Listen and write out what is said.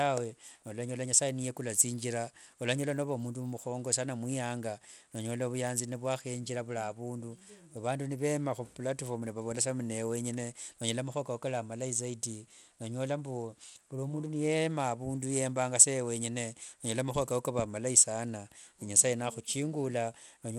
tawe. Walanyola nasaye niukula thinjira, walanyola nolimundu mukhongo sana meiyanga nonyola vuyanzi vwakhenjira vuli avundu. Avandu nivema khu platform, nivavolangasa newe wenyene. Onyola makhua kao nikali malai zaidi, nonyola mbu vuli mundu niyema avundu yembangasa ewe wengene, nonyala makhua kao kava malai sana nasaye nakhuchingula